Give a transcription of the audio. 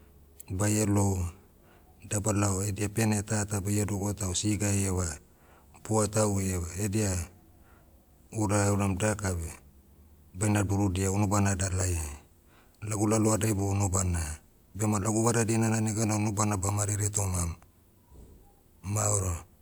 baia lou, daba lao edia pene tata baia dogoa tao siga ieva, buatau ieva edia, ura euram daka beh, baina durudia unubana dalai. Lagu lalohadai bo unubana. Bema lagu vara dinana neganai unubana bamarere tomam. Maoro.